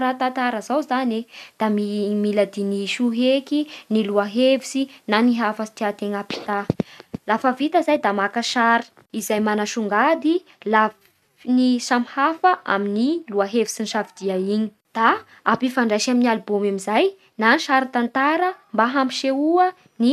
tantara zao zany e, da mi-mila dinihy soa heky ny loha-hevitsy na ny hafatsy tiantegna hampita, lafa vita zay da maka sary izay manasongady lafiny samy hafa amin'ny loha-hevitrsy nisafidia iny da ampifandraisy amin'ny alibômy amin'nizay na sary tantara mba hampisehoa ny